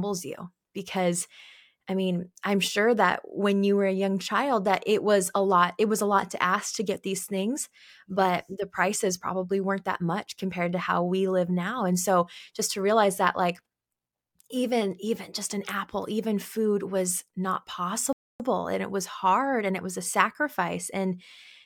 humbles you because I mean, I'm sure that when you were a young child that it was a lot it was a lot to ask to get these things, but the prices probably weren't that much compared to how we live now. And so just to realize that like even even just an apple, even food was not possible and it was hard and it was a sacrifice and